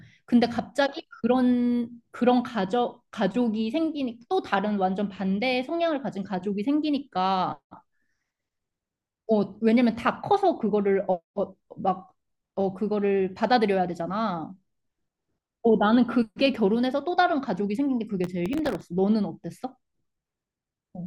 근데 갑자기 그런, 그런 가족, 가족이 생기니, 또 다른 완전 반대의 성향을 가진 가족이 생기니까, 어, 왜냐면 다 커서 그거를, 어, 어, 막, 어, 그거를 받아들여야 되잖아. 어, 나는 그게 결혼해서 또 다른 가족이 생긴 게 그게 제일 힘들었어. 너는 어땠어? 어,